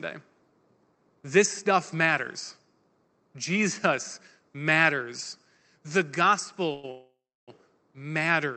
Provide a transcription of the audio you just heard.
This stuff matters. Jesus matters. The gospel matters.